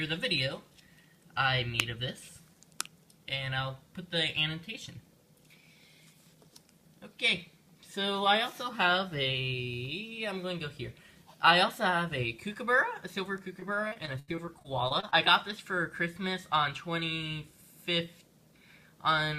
there's a video I made of this. And I'll put the annotation. Okay, so I also have a... I'm going to go here. I also have a kookaburra, a silver kookaburra, and a silver koala. I got this for Christmas on 25th, on